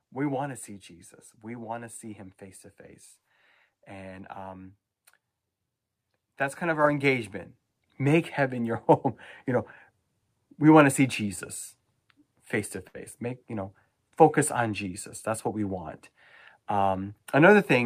we want to see Jesus. We want to see him face to face. And um that's kind of our engagement. Make heaven your home. You know, we want to see Jesus face to face. Make, you know, focus on Jesus. That's what we want. Um, another thing